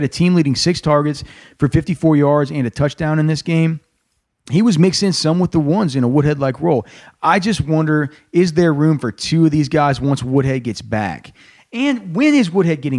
a team leading six targets for 54 yards and a touchdown in this game. He was mixed in some with the ones in a Woodhead like role. I just wonder is there room for two of these guys once Woodhead gets back? And when is Woodhead getting